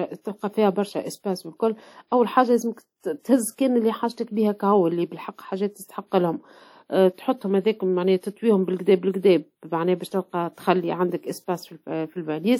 وتلقى فيها برشا مساحة ، أول حاجة لازمك تهز كامل لي حاجتك بيهم هكاهو ، لي بالحق الحاجات لي تسحقهم ، تحطهم هذاكا تطويهم بالقدا بالقدا معناها باش تلقى تخلي عندك مساحة في الحقيبة